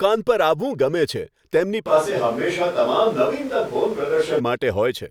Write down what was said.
દુકાન પર આવવું ગમે છે. તેમની પાસે હંમેશા તમામ નવીનતમ ફોન પ્રદર્શન માટે હોય છે.